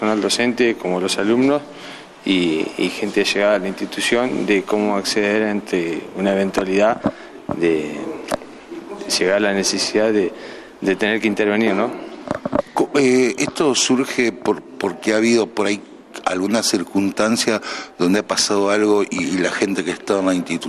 docente como los alumnos y, y, gente llegada a la institución de cómo acceder ante una eventualidad de llegar a la necesidad de, tener que intervenir, ¿no? Eh, esto surge porque ha habido por ahí alguna circunstancia donde ha pasado algo y, la gente que está en la institución,